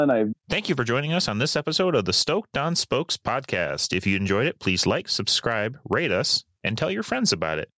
I thank you for joining us on this episode of the Stoked on Spokes podcast. If you enjoyed it, please like, subscribe, rate us, and tell your friends about it.